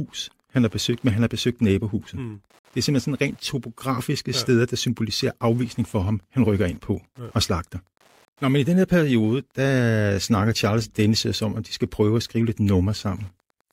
hus, han har besøgt, men han har besøgt nabohuset. Mm. Det er simpelthen sådan rent topografiske ja. steder, der symboliserer afvisning for ham, han rykker ind på ja. og slagter. Nå, men i den her periode, der snakker Charles Dennis om, at de skal prøve at skrive lidt nummer sammen.